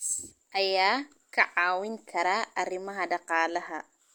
ayaa kaa caawin kara arrimaha dhaqaalaha.